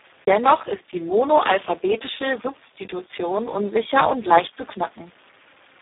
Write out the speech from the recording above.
Dennoch ist die monoalphabetische Substitution unsicher und leicht zu „knacken“.